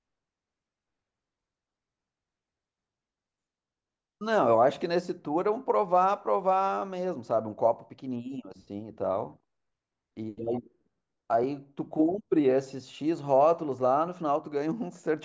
Não, eu acho que nesse tour é um provar, provar mesmo, sabe? Um copo pequenininho, assim, e tal. E Aí tu cumpre esses X rótulos lá, no final tu ganha um